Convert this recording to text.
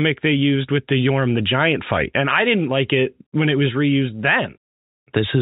gimmick they used with the Yorm the Giant fight. And I didn't like it when it was reused then. This